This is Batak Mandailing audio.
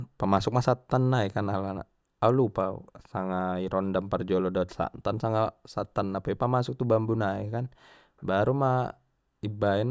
pamasuk ma sattan nai kan al ala au lupa au sanga i rondam parjolo dot santan sanga sattan na pe ipamasuk tu bambu nai kan baruma ibaen